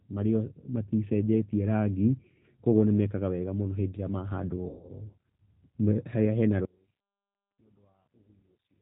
maticenjetie rangi. Kĩoguo nĩmekaga wega mũno hĩndĩ ĩrĩa mahandwo harĩa hena rũĩ nĩũndũ wa ũgunyu ũcio